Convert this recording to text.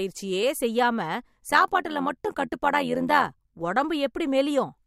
உடற்பயிற்சியே செய்யாம, சாப்பாட்டுல மட்டும் கட்டுப்பாடா இருந்தா, ஒடம்பு எப்டி மெலியும்...